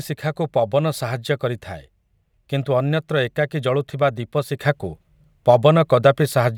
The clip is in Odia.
ଅଗ୍ନିଶିଖାକୁ ପବନ ସାହାଯ୍ୟ କରିଥାଏ କିନ୍ତୁ ଅନ୍ୟତ୍ର ଏକାକୀ ଜଳୁଥିବା ଦୀପଶିଖାକୁ ପବନ କଦାପି ସାହାଯ୍ୟ